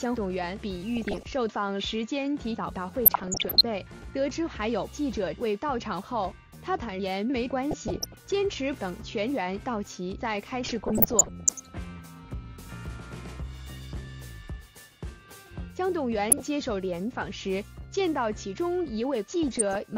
江董源比预定受访时间提早到会场准备，得知还有记者未到场后，他坦言没关系，坚持等全员到齐再开始工作。江董源接受联访时，见到其中一位记者